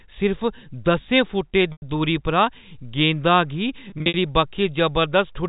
सिर्फ दस्सें फुट्टें दी दूरी परा गेंदा गी मेरी बक्खी जबरदस्त